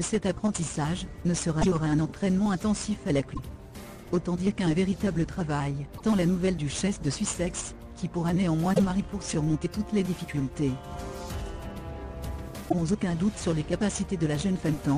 cet apprentissage ne sera y aura un entraînement intensif à la clé. Autant dire qu'un véritable travail attend la nouvelle duchesse de Sussex, qui pourra néanmoins mari pour surmonter toutes les difficultés. n'avons aucun doute sur les capacités de la jeune femme tant,